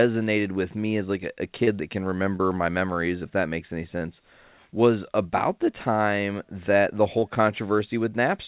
resonated with me as like a, a kid that can remember my memories, if that makes any sense, was about the time that the whole controversy with Napster